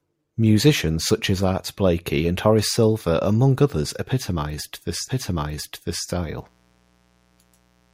Musicians such as Art Blakey and Horace Silver among others epitomised this style.